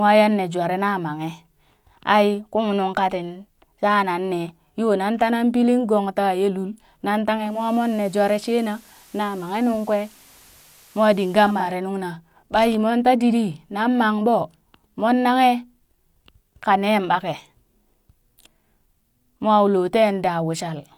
mwan yan nee jware na manghe, ai kung nuŋ katin sha nanne yo nan tanan pilin gong ta ye lul nanŋ tanghe mwa mon nee jware shee na na manghe nuŋ kwee, mwa digang mare nungna ɓa yi mong ta diɗi nang manɓo mong nanghe ka neen ɓake mwa loo teen ɗaa wishal,